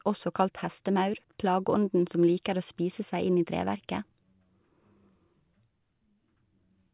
, også kalt hestemaur , plageånden som liker å spise seg inn i treverket?